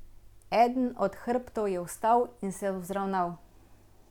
Eden od hrbtov je vstal in se vzravnal.